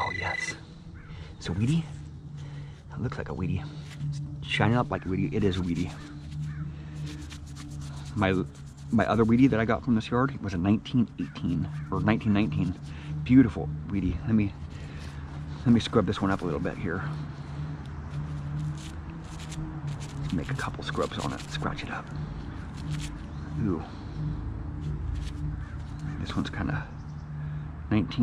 Oh, yes. It's a wheatie. It looks like a wheatie. It's shining up like a wheatie. It is a wheatie. My my other wheatie that I got from this yard was a 1918 or 1919. Beautiful wheatie. Let me let me scrub this one up a little bit here. Let's make a couple scrubs on it, scratch it up. Ooh. This one's kind of